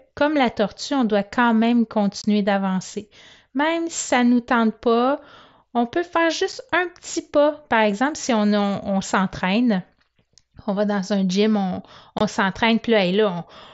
comme la tortue, on doit quand même continuer d'avancer. Même si ça ne nous tente pas, on peut faire juste un petit pas. Par exemple, si on, s'entraîne, on va dans un gym, on, s'entraîne, plus là, et là,